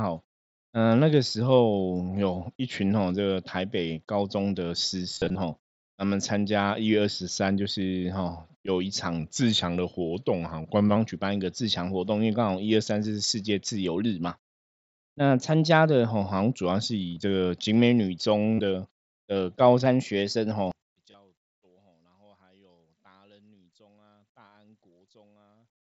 号。嗯，那个时候有一群哦，这个台北高中的师生哦，他们参加一月二十三，就是哈有一场自强的活动哈，官方举办一个自强活动，因为刚好一月三是世界自由日嘛。那参加的吼，好像主要是以这个景美女中的。呃，高三学生哦、比较多哦，然后还有达人女中啊、大安国中啊